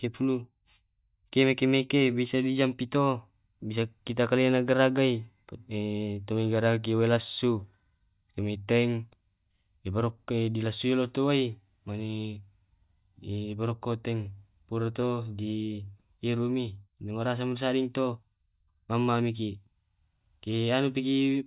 ke flu, kemeke meke bisa ji jampi to bisa kita kalena tp kita garagai. Tapi itumai walassu, kimiteng, diparokkoi dilasui tu wai. Mane di parokko teng, pura tu eh di irumi, marasa di saling to, mamma miki kianu paki